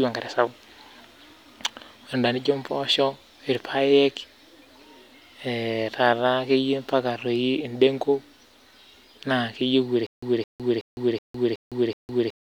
enkare sapuk Ore endaa nijo mboosho ilpaek mbaka indengu naa keyieu